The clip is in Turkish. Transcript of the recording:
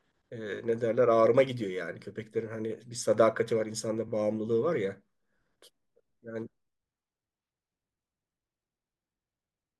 e, ne derler ağrıma gidiyor yani. Köpeklerin hani bir sadakati var, insanla bağımlılığı var ya. Yani